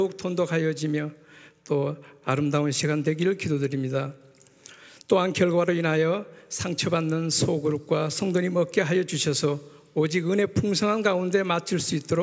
더욱 돈독하여지며 또 아름다운 시간 되기를 기도드립니다. 또한 결과로 인하여 상처받는 소그룹과 성도님 얻게 하여 주셔서 오직 은혜 풍성한 가운데 맞출 수 있도록